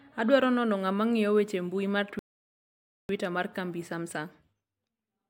adwaro nono ng'ama ng'iyo weche mbui mar twita mar kambi samsung